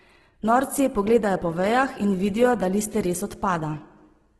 Norci pogledajo po vejah in vidijo, da listje res odpada.